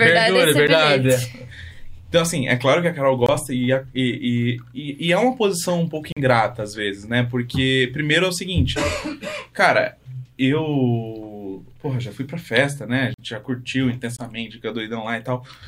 verdade, perdura, é verdade. Então, assim, é claro que a Carol gosta e, e, e, e, é uma posição um pouco ingrata, às vezes, né? Porque, primeiro, é o seguinte, cara, eu. Porra, já fui pra festa, né? A gente já curtiu intensamente, fica doidão lá e tal.